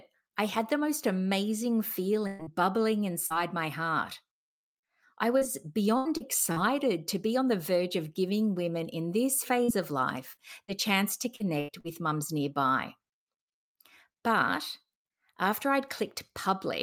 I had the most amazing feeling bubbling inside my heart. I was beyond excited to be on the verge of giving women in this phase of life the chance to connect with mums nearby. But after I'd clicked publish,